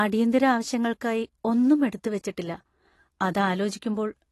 അടിയന്തിര ആവശ്യങ്ങൾക്കായി ഒന്നും എടുത്ത് വെച്ചിട്ടില്ല. അത് ആലോചിക്കുമ്പോൾ